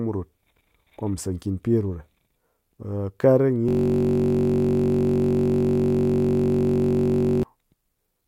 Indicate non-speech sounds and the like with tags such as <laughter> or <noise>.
mu rot ko mu sa nkinpye ɗoɗa. <hesitation> kae gyi